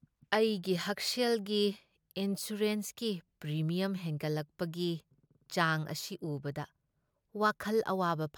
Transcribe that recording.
ꯑꯩꯒꯤ ꯍꯛꯁꯦꯜꯒꯤ ꯏꯟꯁꯨꯔꯦꯟꯁꯀꯤ ꯄ꯭ꯔꯤꯃꯤꯌꯝ ꯍꯦꯟꯒꯠꯂꯛꯄꯒꯤ ꯆꯥꯡ ꯑꯁꯤ ꯎꯕꯗ ꯋꯥꯈꯜ ꯑꯋꯥꯕ